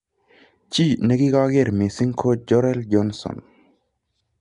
Chi nekikakeer missing ko Jorel Johnson.